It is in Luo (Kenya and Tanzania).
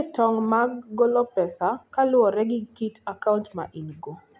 tong ' mag golo pesa kaluwore gi kit akaunt ma in - go.